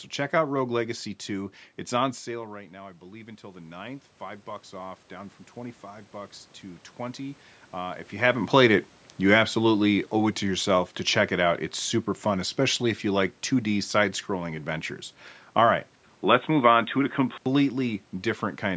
So check out Rogue Legacy 2. It's on sale right now, I believe, until the 9th, five bucks off, down from 25 bucks to 20. Uh, if you haven't played it, you absolutely owe it to yourself to check it out. It's super fun, especially if you like 2D side scrolling adventures. All right. Let's move on to a completely different kind